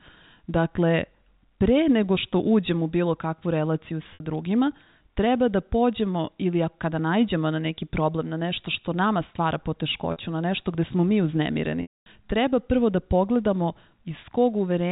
Dakle, pre nego što uđemo u bilo kakvu relaciju sa drugima, treba da pođemo ili kada najđemo na neki problem, na nešto što nama stvara poteškoću, na nešto gde smo mi uznemireni, treba prvo da pogledamo iz kog uverenja